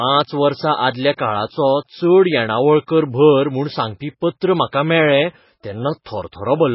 पांच वर्सां आदल्या काळाचो चड येणावळ कर भर म्हूण सांगपी पत्र म्हाका मेळ्ळें तेन्ना थरथरो भरलो